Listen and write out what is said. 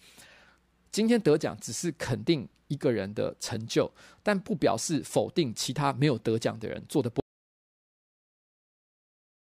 今天得奖，只是肯定一个人的成就，但不表示否定其他没有得奖的人做得不